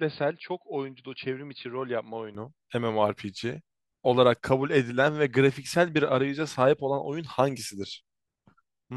kitlesel çok oyunculu çevrim içi rol yapma oyunu MMORPG olarak kabul edilen ve grafiksel bir arayüze sahip olan oyun hangisidir?